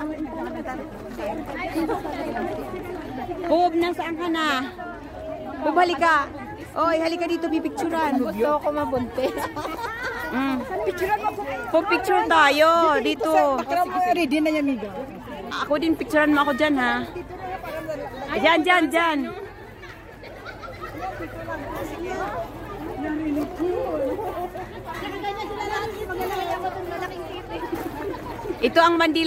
Bob, nasaan ka na? Bob, halika. Oy, halika dito, pipicturan. Gusto ako mabuntis. Mm. Picturean mo Po picture tayo dito. Ready na yan, amiga. Ako din picturean mo ako diyan ha. Diyan, diyan, diyan. Ito ang bandila